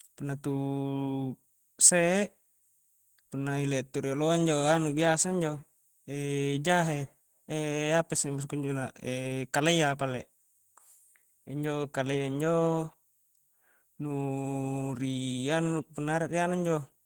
punna tu se' punna ile tu rioloa injo anu biasa injo jahe apasse injo bahasa konjona kalayya pale, injo kalayya injo nu ri anu punna arak ri anu injo